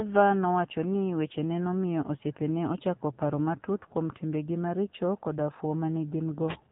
Eva nowacho ni wechene nomiyo osiepene ochako paro matut kuom timbegi maricho koda fuwo ma ne gin - go.